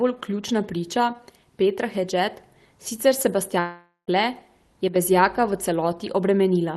ključna priča, Petra Hedžet, sicer Sebastijanovo dekle, je Bezjaka v celoti obremenila.